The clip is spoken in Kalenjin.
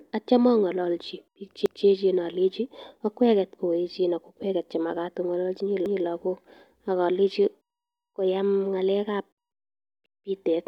akitio ong'ololchi biik che echen olenchi okweket che echen ak ko okweket cho ng'ololchini lokok ak olenchi koyam ng'alekab bitet